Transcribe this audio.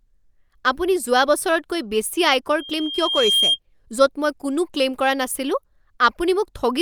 আপুনি যোৱা বছৰতকৈ বেছি আয়কৰ ক্লেইম কিয় কৰিছে য'ত মই কোনো ক্লেইম কৰা নাছিলোঁ? আপুনি মোক